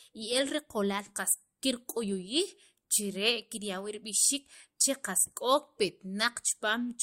y el riqol qas kirq'uyujij chire kirya' wii' rib'ixiik che qas k'o chipaam chu